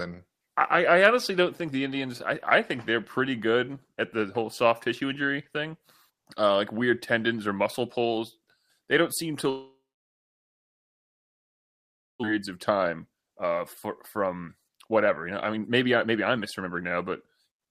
then I, I, honestly don't think the Indians. I, I think they're pretty good at the whole soft tissue injury thing, uh, like weird tendons or muscle pulls. They don't seem to periods of time uh, for, from whatever. You know, I mean, maybe I, maybe I'm misremembering now, but